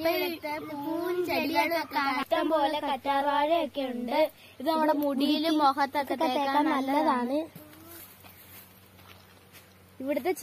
പൂവും ചെടികളൊക്കെ ഇഷ്ടം പോലെ കറ്റാർവാഴയൊക്കെ ഉണ്ട് ഇത് നമ്മുടെ മുടിയിലും മുഖത്തൊക്കെ തേക്കാൻ നല്ലതാണ് ഇവിടുത്തെ